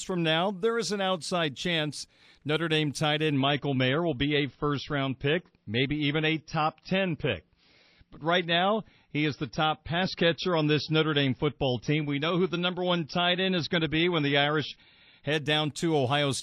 from now, there is an outside chance Notre Dame tight end Michael Mayer will be a first round pick, maybe even a top 10 pick. But right now, he is the top pass catcher on this Notre Dame football team. We know who the number one tight end is going to be when the Irish head down to Ohio